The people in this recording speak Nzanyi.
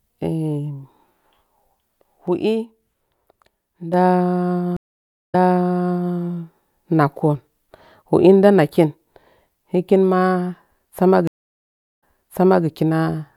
hui nda nakon hu'in nda nakin həkin ma tsamagɨ kina